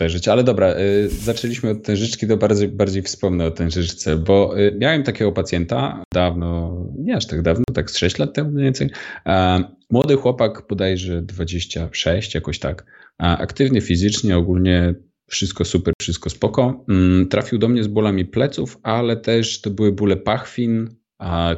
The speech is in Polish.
uderzyć, ale dobra, e, zaczęliśmy od tężyczki, to bardziej, bardziej wspomnę o tężyczce, bo e, miałem takiego pacjenta dawno, nie aż tak dawno, tak z 6 lat temu mniej więcej. Młody chłopak, bodajże 26, jakoś tak, aktywny fizycznie, ogólnie wszystko super, wszystko spoko. Mm, trafił do mnie z bólami pleców, ale też to były bóle pachwin,